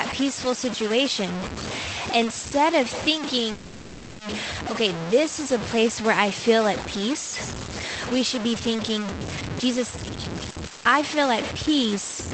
peaceful situation, instead of thinking, okay, this is a place where I feel at peace, we should be thinking, Jesus, I feel at peace